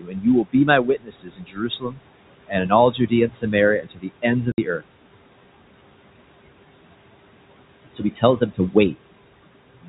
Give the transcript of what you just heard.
you, and you will be my witnesses in Jerusalem and in all Judea and Samaria and to the ends of the earth. So he tells them to wait.